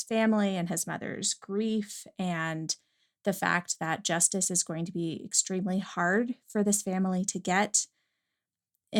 family and his mother's grief and the fact that justice is going to be extremely hard for this family to get